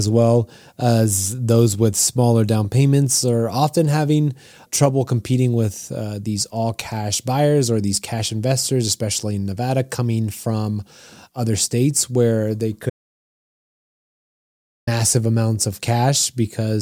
as well as those with smaller down payments are often having trouble competing with uh, these all cash buyers or these cash investors, especially in Nevada, coming from other states where they could massive amounts of cash because